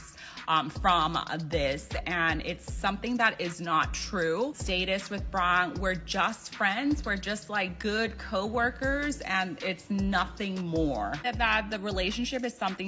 um, from this, and it's something that is not true. Status with Brong, we're just friends, we're just like good co-workers, and it's nothing more. That the relationship is something